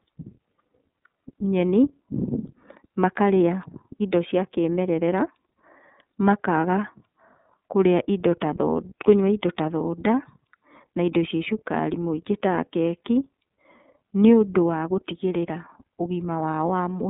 nyeni, makarĩa indo cia kĩmererera, makaga kũrĩa kũnyua indo ta thota, makaga kũnyua ĩndo ci na cukari mũingĩ ta keki, nĩũndũ wa gũtigĩrĩra ũgima wao wa